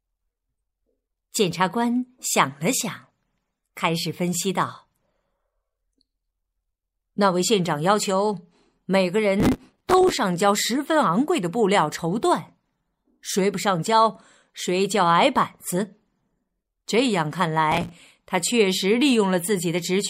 检察官想了想，开始分析道：“那位县长要求每个人都上交十分昂贵的布料绸缎。”谁不上交，谁叫挨板子。这样看来，他确实利用了自己的职